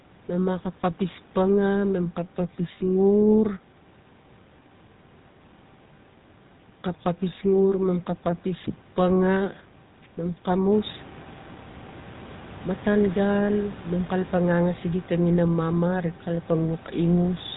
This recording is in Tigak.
mema kapkapis panga meme kkap kapis nur kapkapis panga mem kamus matan gunn mem kalapang angasik tenginana mama ri kalapang singus